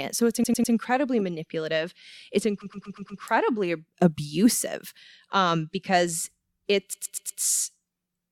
it. So it's incredibly manipulative. It's incredibly abusive um, because it's